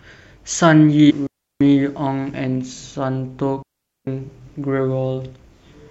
Sun Yee Remy Ong and Santokh Singh Grewal